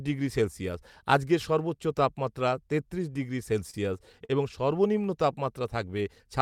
Degree Celsius. আজকের সর্বোচ্চ তাপমাত্রা তেত্রিশ ডিগ্রি সেলসিয়াস এবং সর্বনিম্ন তাপমাত্রা থাকবে